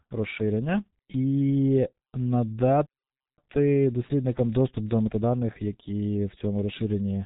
розширення і надати дослідникам доступ до метаданих, які в цьому розширенні